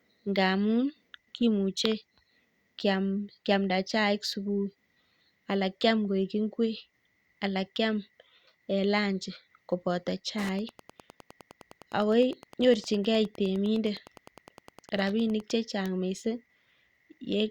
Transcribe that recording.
ngaamun kimuche kiamda chaik subui alak kiam koek ngwek alak kiam lunch koboto chaik akoi nyorchingei temindet rabinik chechang' miising'